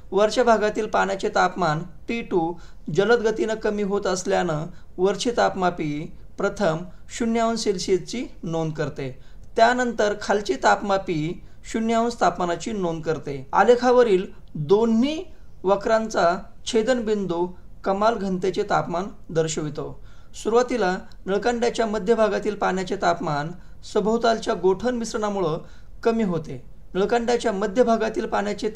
वरच्या भागातील पाण्याचे तापमान टी टू जलद गतीनं कमी होत असल्यानं वरची तापमापी प्रथम अंश सेल्सिअसची नोंद करते त्यानंतर खालची तापमापी शून्य तापमानाची नोंद करते आलेखावरील दोन्ही वक्रांचा छेदनबिंदू कमाल घनतेचे तापमान दर्शवितो सुरुवातीला नळकांड्याच्या मध्यभागातील पाण्याचे तापमान सभोवतालच्या गोठण मिश्रणामुळं कमी होते नळकांड्याच्या मध्यभागातील पाण्याचे